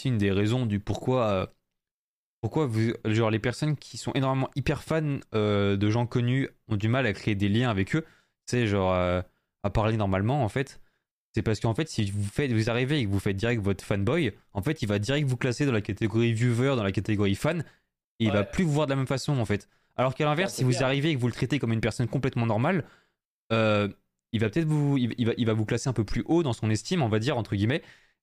une des raisons du pourquoi pourquoi vous, genre les personnes qui sont énormément hyper fans euh, de gens connus ont du mal à créer des liens avec eux, c'est genre euh, à parler normalement en fait. C'est parce qu'en fait, si vous, faites, vous arrivez et que vous faites direct votre fanboy, en fait, il va direct vous classer dans la catégorie viewer, dans la catégorie fan, et il va plus vous voir de la même façon en fait. Alors qu'à l'inverse, si vous arrivez et que vous le traitez comme une personne complètement normale, euh, il va peut-être vous, il, va, il va vous classer un peu plus haut dans son estime, on va dire entre guillemets,